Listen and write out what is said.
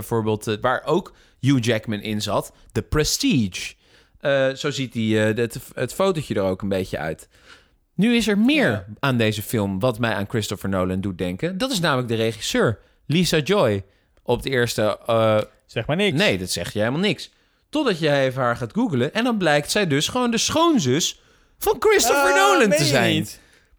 bijvoorbeeld, eh, waar ook Hugh Jackman in zat. The Prestige. zo ziet die, het, het fotootje er ook een beetje uit. Nu is er meer aan deze film wat mij aan Christopher Nolan doet denken. Dat is namelijk de regisseur, Lisa Joy. Op de eerste. zeg maar niks. Nee, dat zeg je helemaal niks. Totdat je even haar gaat googlen. En dan blijkt zij dus gewoon de schoonzus van Christopher ah, Nolan te zijn. Niet.